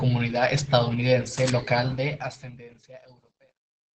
comunidad estadounidense local de ascendencia europea.